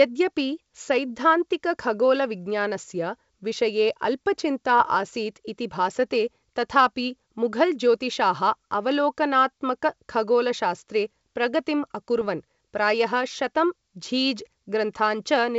यद्यपि सैद्धान्तिकखगोलविज्ञानस्य विषये अल्पचिन्ता आसीत् इति भासते, तथापि मुघल् ज्योतिषाः अवलोकनात्मकखगोलशास्त्रे प्रगतिम् अकुर्वन्, प्रायः शतं झीज् ग्रन्थान् च